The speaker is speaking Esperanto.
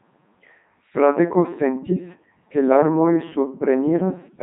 Fradeko sentis, ke larmoj supreniras